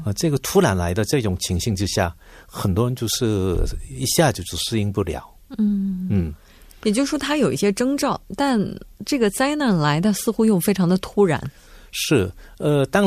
啊，这个突然来的这种情形之下，很多人就是一下子就适应不了。嗯嗯，也就是说，他有一些征兆，但这个灾难来的似乎又非常的突然。是，呃，当